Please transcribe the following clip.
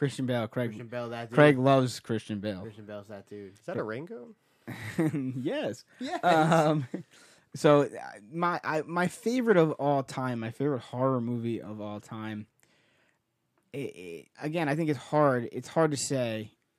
Christian Bale, Craig, Christian Bale, that dude. Craig loves Christian Bale. Christian Bale's that dude. Is that a raincoat? yes. Yeah. Um, so uh, my I, my favorite of all time, my favorite horror movie of all time. It, it, again, I think it's hard. It's hard to say.